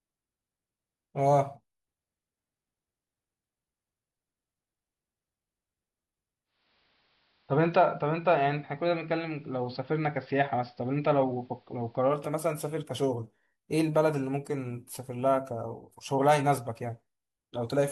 اه طب انت طب انت يعني احنا كنا بنتكلم لو سافرنا كسياحة مثلا طب انت لو فك... لو قررت مثلا تسافر كشغل ايه البلد اللي ممكن تسافر لها كشغلها يناسبك يعني لو تلاقي